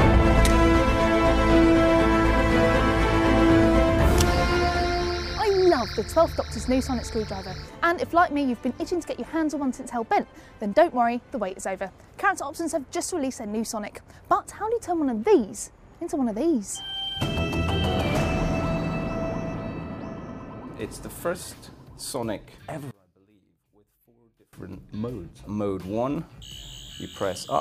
the 12th Doctor's new sonic screwdriver. And if like me you've been itching to get your hands on one since hell bent, then don't worry, the wait is over. Character Options have just released their new sonic. But how do you turn one of these into one of these? It's the first Sonic ever, I believe, with four different modes. Mode one, you press up.